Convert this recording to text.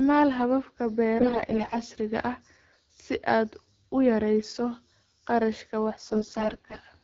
hababka beeraha ee casriga ah si aad u yarayso kharashka wax soo saarka.